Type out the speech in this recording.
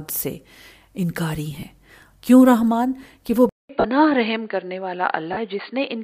سے انکاری ہیں کیوں رحمان کہ وہ بے پناہ رحم کرنے والا اللہ جس نے ان